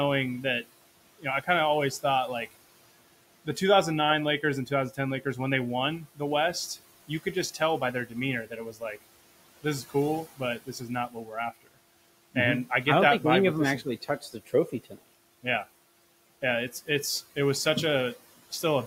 knowing that you know I kind of always thought like the 2009 Lakers and 2010 Lakers when they won the West, you could just tell by their demeanor that it was like this is cool, but this is not what we're after. Mm-hmm. And I get I don't that think vibe. Any of them actually touched the trophy tonight. Yeah, yeah. It's it's it was such a still a